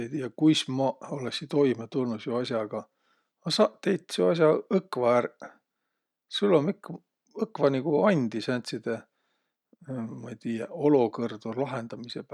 ei tiiäq, kuis maq olõssiq toimõ tulnuq seo as'aga, a saq teit seo as'a õkva ärq. Sul um ik- õkva nigu andi sääntside, ma ei tiiäq, olokõrdo lahendamisõ